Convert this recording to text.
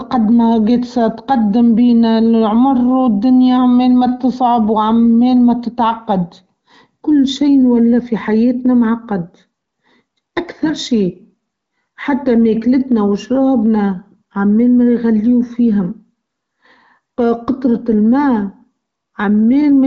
تقدم بنا العمر والدنيا عمال ما تصعب وعمال ما تتعقد كل شيء مولى في حياتنا معقد أكثر شيء حتى ما يكلتنا واشرابنا عمال ما يغليوا فيهم قطرة الماء عمال